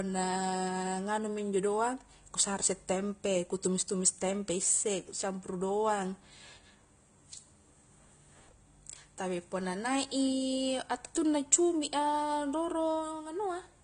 punna nganu mi injo doang, ku sare isse tempe, ku tumis-tumis tempe isse, ku campuru doang, tapi punna naik i, attunna cumi a rurung anua,